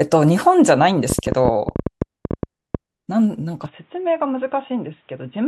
っと、日本じゃないんですけど、なん、なんか説明が難しいんですけど、事